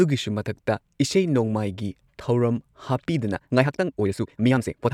ꯑꯗꯨꯒꯤꯁꯨ ꯃꯊꯛꯇ ꯏꯁꯩ ꯅꯣꯡꯃꯥꯏꯒꯤ ꯊꯧꯔꯝ ꯍꯥꯞꯄꯤꯗꯅ ꯉꯥꯏꯍꯥꯛꯇꯪ ꯑꯣꯏꯔꯁꯨ ꯃꯤꯌꯥꯝꯁꯦ ꯄꯣꯊꯥꯕ